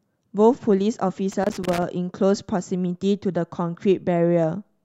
both police officers were in close proximity to the concrete barrier